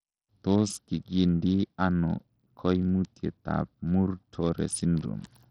Tos kigindie ono koimutietab Muir Torre syndrome ?